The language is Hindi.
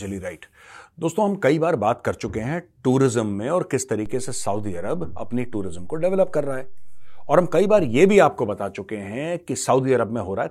मेजरली राइट दोस्तों हम कई बार बात कर चुके हैं टूरिज्म में और किस तरीके से सऊदी अरब अपनी टूरिज्म को डेवलप कर रहा है और हम कई बार ये भी आपको बता चुके हैं कि सऊदी अरब में हो रहा